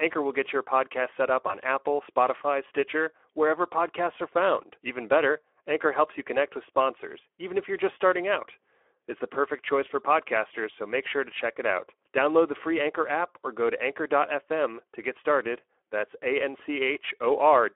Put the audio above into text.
Anchor will get your podcast set up on Apple, Spotify, Stitcher, wherever podcasts are found. Even better, Anchor helps you connect with sponsors, even if you're just starting out. It's the perfect choice for podcasters, so make sure to check it out. Download the free Anchor app or go to anchor.fm to get started. That's A N C H O R